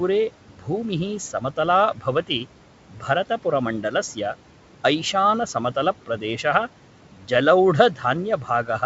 दूरे भूमिः समतला भवति, भरतपुरमण्डलस्य ऐशानसमतलप्रदेशः जलौढधान्यभागः